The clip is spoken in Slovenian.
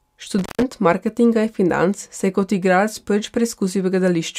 Študent marketinga in financ se je kot igralec prvič preizkusil v gledališču.